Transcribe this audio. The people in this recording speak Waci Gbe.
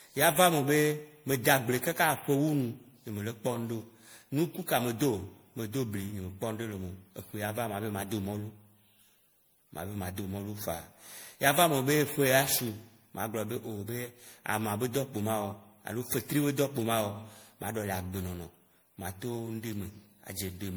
Yea va eme be, me da agble kaka ƒe wu nu, nye me le kpɔ ŋɖekeo. Nuku ka medo? Me do bli nye mekpɔ ŋɖe le eme o, eƒe yi ava, mabe mado mɔlu, ma be mado mɔlu faa. Ya va eme be ƒe asu, ma gblɔ be o be, ama be dɔ kpo ma wɔ, fetri be dɔ kpo mawɔ. Maɖɔli agbenɔnɔ, ma to ŋɖe me adze ŋɖe